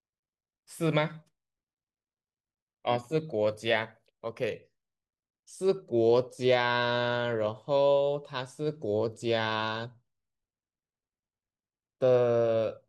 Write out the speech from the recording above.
是吗？哦，是国家。OK，是国家，然后它是国家的，